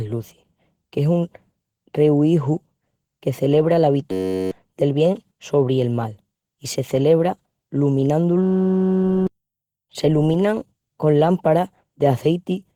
Luzis, que es un rehuiju que celebra la vitoria del bien sobri el mal i se celebra luminandu-lu Se luminan con lámpara d'azeiti